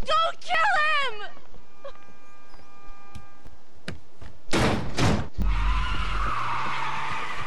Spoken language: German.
don't kill him!